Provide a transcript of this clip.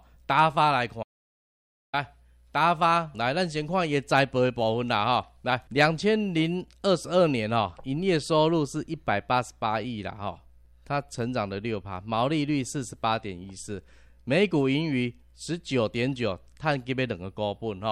大发来看来大发来，咱先看伊财报一部分啦哈。来，两千零二十二年哈，营业收入是一百八十八亿啦哈，它成长了六趴，毛利率四十八点一四，每股盈余十九点九，探基咪两个高本哈。